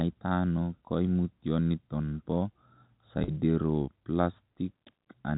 ono koimutioniton bo sideroblastic